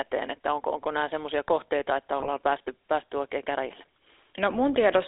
että onko, onko nämä semmoisia kohteita, että ollaan päästy, päästy oikein käräjille? No mun tiedossa